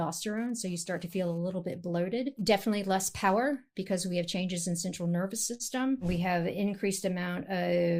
aldosterone. So so you start to feel a little bit bloated. Definitely less power because we have changes in central nervous system. We have increased amount of